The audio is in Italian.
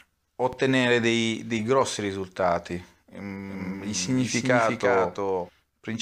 ottenere dei, dei grossi risultati. Mm, il significato